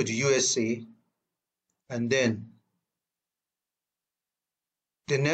the USA and then the next